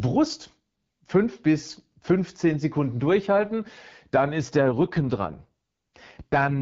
Brust 5 bis 15 Sekunden durchhalten, dann ist der Rücken dran. Dann